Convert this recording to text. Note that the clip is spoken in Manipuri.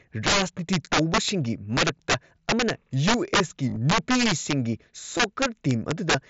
ꯔꯥꯖꯅꯤꯇꯤ ꯇꯧꯕꯁꯤꯡꯒꯤ ꯃꯔꯛꯇ ꯑꯃꯅ ꯌꯨ. ꯑꯦꯁ. ꯀꯤ ꯅꯨꯄꯤꯁꯤꯡꯒꯤ ꯁꯣꯛꯀꯔ ꯇꯤꯝ ꯑꯗꯨꯗ